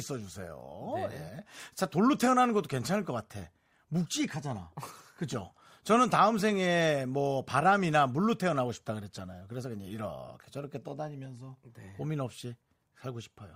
있어주세요. 네. 네. 자 돌로 태어나는 것도 괜찮을 것 같아. 묵직하잖아. 그죠? 저는 다음 생에 뭐 바람이나 물로 태어나고 싶다 그랬잖아요. 그래서 그냥 이렇게 저렇게 떠다니면서 네. 고민 없이 살고 싶어요.